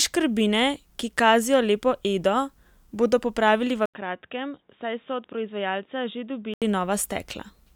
škrbine, ki kazijo lepo Edo, bodo popravili v kratkem, saj so od proizvajalca že dobili nova stekla.